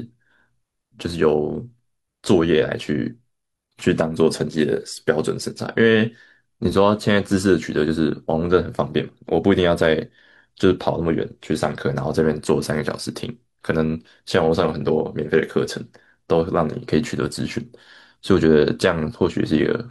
就是由作业来去去当做成绩的标准审查。因为你说现在知识的取得就是网络真的很方便嘛，我不一定要在就是跑那么远去上课，然后这边坐三个小时听，可能像网络上有很多免费的课程，都让你可以取得资讯，所以我觉得这样或许是一个